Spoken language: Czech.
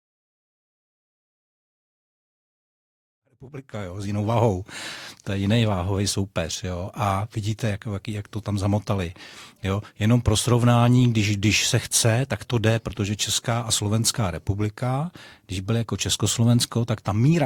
Británie není schopna vystoupit a to je sakra jiná země než Česká republika, jo, s jinou váhou. To je jiný váhový soupeř, jo. A vidíte, jak, jak, jak to tam zamotali, jo. Jenom pro srovnání, když, když se chce, tak to jde, protože Česká a Slovenská republika, když byly jako Československo, tak ta míra